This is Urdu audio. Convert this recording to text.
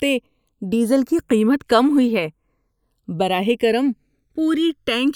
ڈیزل کی قیمت کم ہوئی ہے۔ براہ کرم پوری ٹینک